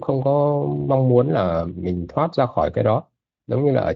không có mong muốn là mình thoát ra khỏi cái đó giống như là ở